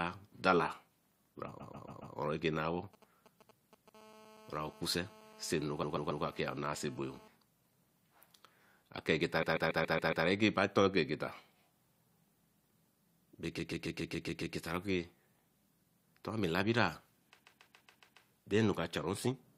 dalla oren ke nah woh bran cuse say enu ka nasa say ebo. Akegeta rakin bayin ko ageta ageta rake towan ami labira gein enu ca charunsin